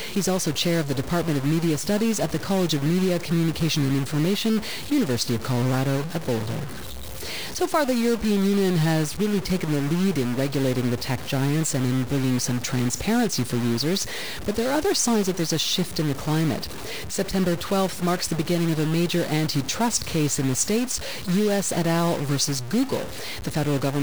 He's also chair of the Department of Media Studies at the College of Media, Communication, and Information, University of Colorado at Boulder. So far, the European Union has really taken the lead in regulating the tech giants and in bringing some transparency for users, but there are other signs that there's a shift in the climate. September 12th marks the beginning of a major antitrust case in the States, U.S. et al. versus Google. The federal government